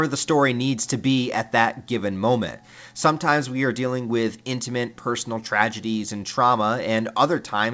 the story needs to be at that given moment. Sometimes we are dealing with intimate personal tragedies and trauma, and other times